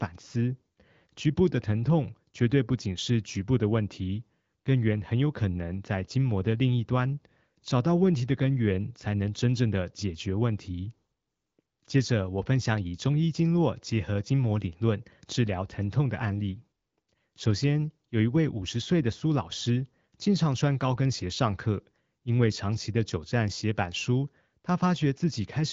反思。局部的疼痛绝对不仅是局部的问题，根源很有可能在筋膜的另一端。找到问题的根源，才能真正的解决问题。接着，我分享以中医经络结合筋膜理论治疗疼痛的案例。首先，有一位五十岁的苏老师，经常穿高跟鞋上课，因为长期的久站写板书。他发觉自己开始